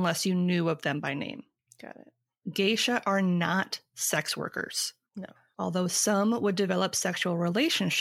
unless you knew of them by name. Got it. Geisha are not sex workers. No although some would develop sexual relationships